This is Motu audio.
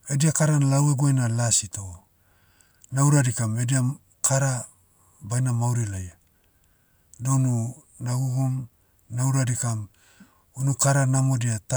edia kara na lau eguai na lasi toh, naura dikam edia, kara, baina mauri laia. Dounu, nagugum, naura dikam, unu kara namodia